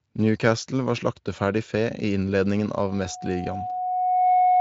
Newcastle var slakteferdig fe i innledningen av mesterligaen.